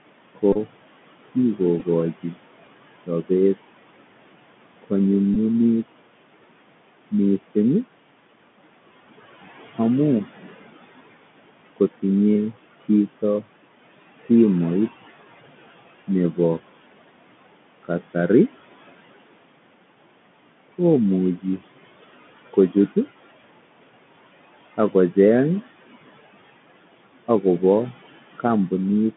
ko kikochi sabeet ko nyumnyumit missing ii amuun kotinyei chitoo simoit nebo kasari ii komuchii kochuut ii agocheeng agobo kampunit